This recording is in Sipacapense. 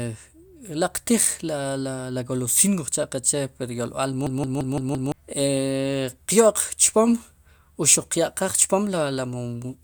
li qtij la golosiin kujcha'qe chee pur yolb'al moos e qyo'k chpom o xuq qya'qaaj chpom wu